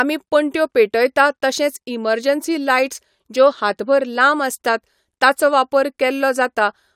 आमी पणट्यो पेटयता तशेंच इमर्जन्सी लायटस ज्यो हातभर लांब आसतात ताचो वापर केल्लो जाता